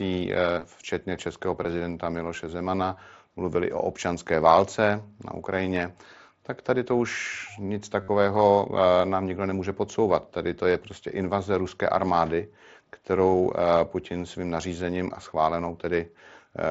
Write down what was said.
eh, včetně českého prezidenta Miloše Zemana, mluvili o občanské válce na Ukrajině, tak tady to už nic takového eh, nám nikdo nemůže podsouvat. Tady to je prostě invaze ruské armády, kterou eh, Putin svým nařízením a schválenou tedy